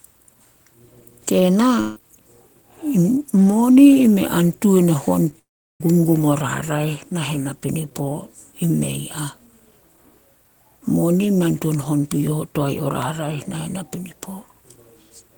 Tena, moni i mei an tuan e hon gumgum o raraeh nahen napinipo, i mei ah. Moni mei an tuan hon puyo toae o raraeh nahen napinipo.